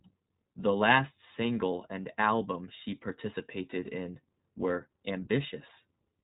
The last single and album she participated in were Ambitious!